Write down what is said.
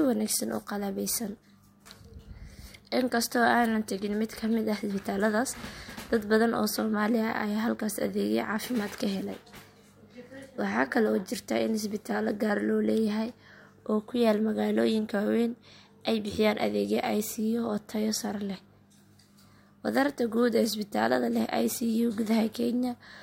wanaagsan u qalabeysan. Inkastoo aanan tagin mid ka mid ah isbitaalladaas, dad badan oo Soomaali ah ayaa halkaas adeegyo caafimaad ka helay. Waxa kale oo jirta in isbitaallo gaar loo leeyahay oo ku yaal magaalooyinka waaweyn ay bixiyaan adeegyo ICU oo tayo sare leh. Wadarta guud ee isbitaallada leh ICU gudaha Kenya